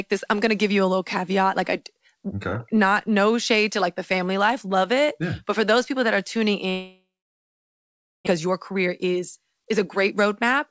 make this. I'm gonna give you a little caveat. Like I, okay. not no shade to like the family life, love it. Yeah. But for those people that are tuning in because your career is is a great roadmap,